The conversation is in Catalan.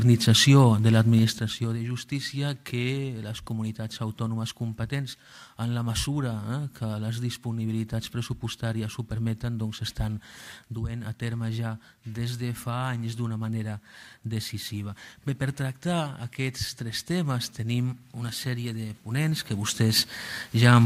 modernització de l'administració de justícia que les comunitats autònomes competents, en la mesura eh, que les disponibilitats pressupostàries ho permeten, doncs estan duent a terme ja des de fa anys d'una manera decisiva. Bé, per tractar aquests tres temes tenim una sèrie de ponents que vostès ja han